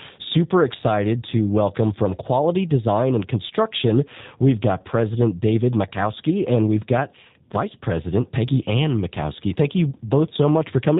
super excited to welcome from Quality Design and Construction, we've got President David Makowski, and we've got Vice President Peggy Ann Makowski. Thank you both so much for coming